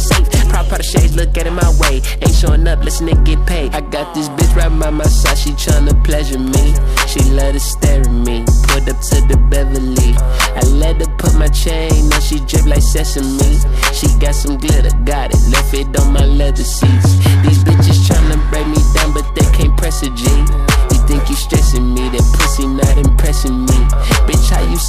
safe. Proud part of shades, look at it my way. Ain't showing up, listen to get paid. I got this bitch right by my side, she tryna pleasure me. She love to stare at me. Put up to the Beverly. I let her put my chain Now She drip like sesame. She got some glitter, got it. Left it on my leather seats. These bitches tryna break me down, but they can't press a G. You think you stressing me? That pussy not impressing me. Bitch, how you